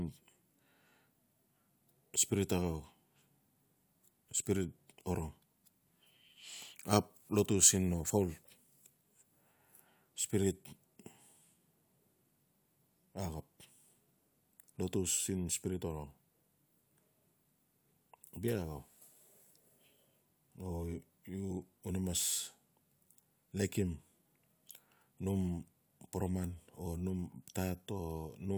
spirit axau, spirit orong ap lotu siin no paol spirit axap, lotu siin spirit axau bia axau. O u no mas laikim num poroman, o num tat o num.